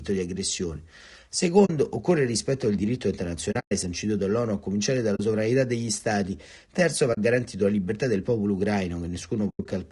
di aggressione. Secondo, occorre rispetto al diritto internazionale sancito dall'ONU a cominciare dalla sovranità degli Stati. Terzo, va garantito la libertà del popolo ucraino che nessuno può